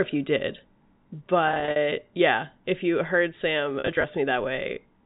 if you did. But yeah, if you heard Sam address me that way,